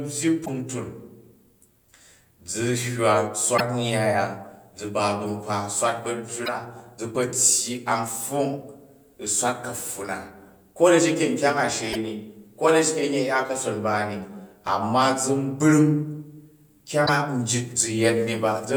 byyi kpuntung zi hywa swat nnyyai a zi ba ba̱ nkpa, swat bajj na zi kpo tyyi an pfong u̱ swat kapfun na ko da shike nkyang a̱ shei ni, ko da shike nye ka ka̱son ba ni, amma zi n brung kyang njit zi yet ni ba, zi